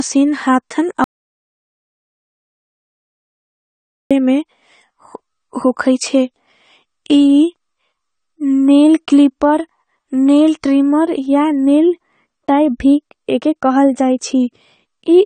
मॉसीन हाथन और करे। में हो खईछे यह नेल क्लिपर नेल ट्रिमर या नेल टाइब ही यहके। कहल जाईछी यह